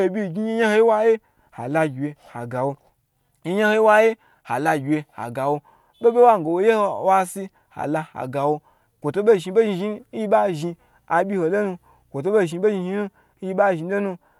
obyi gni nya ho nyaho yi n wa ye hala ha gawo be ho beho yi nwa gna ge wo ye wasi hala hagawo, kwo to bo zhin obo zhin zhin yi nu nyi ba zhin lonu